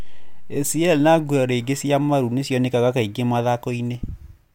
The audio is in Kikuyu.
ACL na gurario ingĩ cia maru nĩ cionekaga kaingĩ mathakoinĩ.